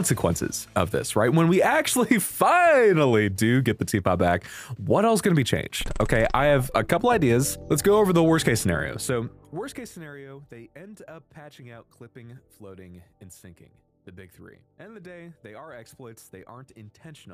consequences of this, right? When we actually finally do get the teapot back, what else going to be changed? Okay, I have a couple ideas. Let's go over the worst case scenario. So, worst case scenario, they end up patching out clipping, floating, and sinking the big three. End of the day, they are exploits, they aren't intentional,